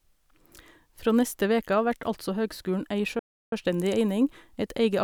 Frå neste veke av vert altså høgskulen ei sjølvstendig eining, eit eige